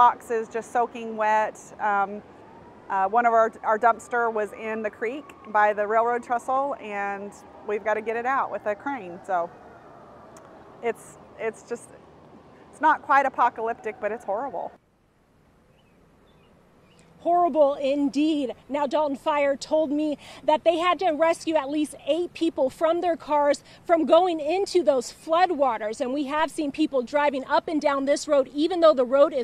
boxes just soaking wet. Um, uh, one of our, our dumpster was in the creek by the railroad trestle and we've got to get it out with a crane. So it's, it's just, it's not quite apocalyptic, but it's horrible horrible indeed. Now, Dalton Fire told me that they had to rescue at least eight people from their cars from going into those floodwaters. And we have seen people driving up and down this road, even though the road is